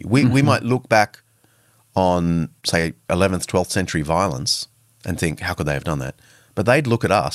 We, mm-hmm. we might look back on, say, 11th, 12th century violence and think, how could they have done that? But they'd look at us,